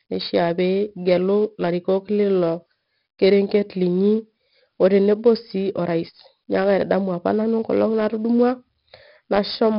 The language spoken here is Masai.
neishaa pee igelu ilarikok leilo kerenget linyi o tenebo sii orais. Neaku kaitadamu sii opa nanu enkolong' opa natudumwa, nashomo